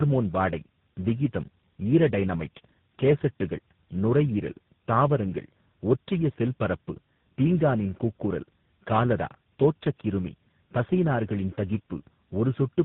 hormone வாடை விகிதம் ஈரடைனமைட் கேஸட்டுகள் நுரையீரல் தாவரங்கள் ஒற்றிய ஸெல் பரப்பு பீங்கானின் கூக்குரல் காலரா தோற்றக் கிருமி தசைநார்களின் தகிப்பு ஒரு சொட்டு